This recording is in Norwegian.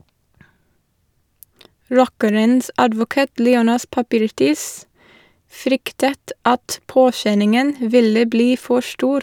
Rockerens advokat, Leonas Papirtis, fryktet at påkjenningen ville bli for stor.